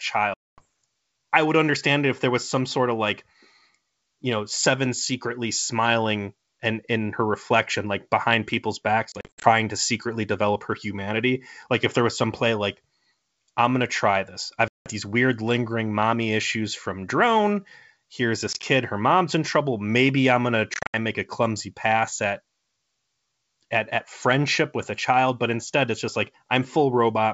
child? I would understand it if there was some sort of like, you know, seven secretly smiling and in her reflection, like behind people's backs, like trying to secretly develop her humanity. Like if there was some play like I'm going to try this. I've these weird lingering mommy issues from drone. Here's this kid, her mom's in trouble. Maybe I'm going to try and make a clumsy pass at at at friendship with a child, but instead it's just like I'm full robot